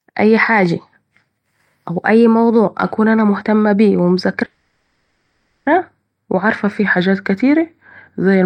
اي حاجه اوي موضوع أكون أنا مهتمه بيه و مذكراه وعارفه فيه حجات كتير زي الموضوع